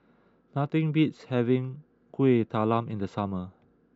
nothing beats having Kuih Talam in the summer